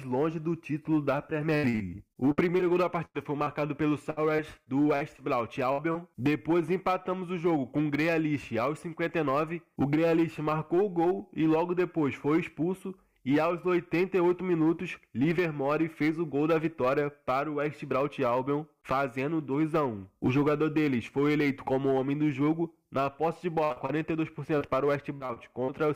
longe do título da Premier League. O primeiro gol da partida foi marcado pelo Sauraj do West Blaut Albion. Depois empatamos o jogo com o Grealish aos 59. O Grealish marcou o gol e logo depois foi expulso e aos 88 minutos, Livermore fez o gol da vitória para o West Braught Albion, fazendo 2 a 1. O jogador deles foi eleito como o homem do jogo. Na posse de bola, 42% para o West Braught contra os